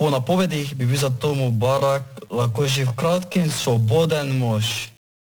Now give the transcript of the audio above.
Po napovedih bi bil zato Mubarak lahko že v kratkem svoboden mož,